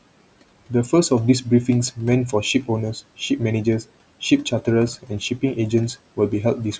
the first of these briefings meant for shipowners ship managers ship charterers and shipping agents will be held this